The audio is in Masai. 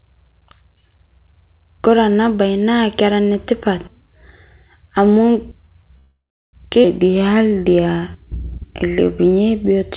Kore ana bayi naa kera netipaat amu keisaidia ldiaa ailepunye biotisho